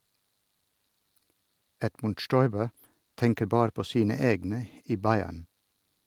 Edmund Stoiber tenker bare på sine egne i Bayern.